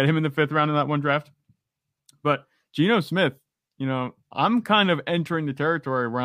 him in the fifth round in that one draft. But Geno Smith, you know, I'm kind of entering the territory where